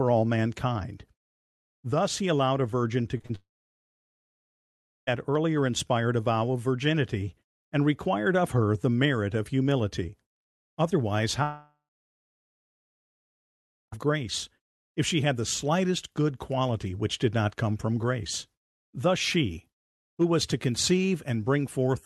for all mankind. Thus he allowed a virgin to conceive, had earlier inspired a vow of virginity and required of her the merit of humility. Otherwise, how of grace, if she had the slightest good quality which did not come from grace? Thus she, who was to conceive and bring forth